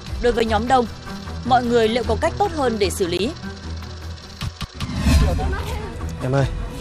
đối với nhóm đông, mọi người liệu có cách tốt hơn để xử lý? Em ơi,